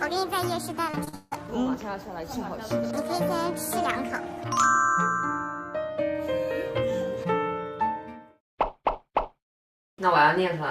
我给你在夜市带了吃的，我马上要下来吃好吃的，你可以先吃两口。那我要念出来